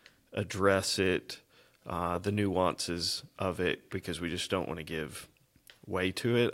address it, uh, the nuances of it, because we just don't want to give way to it,